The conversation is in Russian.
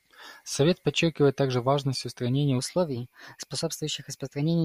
Совет подчеркивает также важность устранения условий, способствующих распространению